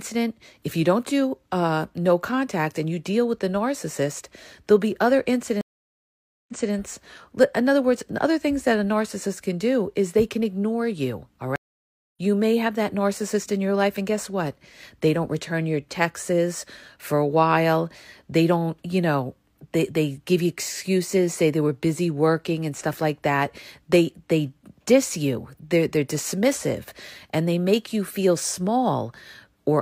incident. If you don't do uh, no contact and you deal with the narcissist, there'll be other incidents. In other words, other things that a narcissist can do is they can ignore you, all You may have that narcissist in your life, and guess what? They don't return your texts for a while. They don't, you know, they, they give you excuses, say they were busy working and stuff like that. They, they, diss you, they're, they're dismissive, and they make you feel small or